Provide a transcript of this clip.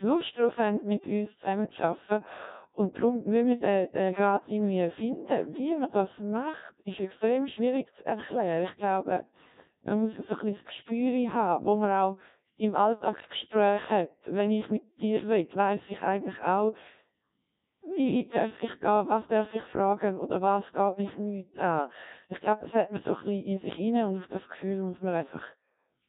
Lust darauf haben, mit uns zusammen zu arbeiten. Und darum müssen wir den, den Grad irgendwie finden. Wie man das macht, ist extrem schwierig zu erklären. Ich glaube, man muss so ein bisschen das Gespür haben, wo man auch im Alltagsgespräch hat. Wenn ich mit dir rede, weiß ich eigentlich auch, wie weit darf ich gehen, was darf ich fragen oder was geht mich nicht an. Ich glaube, das hat man so ein bisschen in sich inne und auf das Gefühl muss man einfach